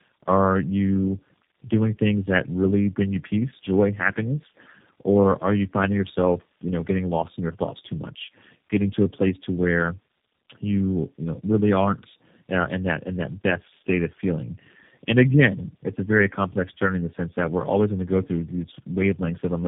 Are you doing things that really bring you peace, joy, happiness? Or are you finding yourself, you know, getting lost in your thoughts too much, getting to a place to where you, you know, really aren't uh, in that in that best state of feeling? And again, it's a very complex journey in the sense that we're always going to go through these wavelengths of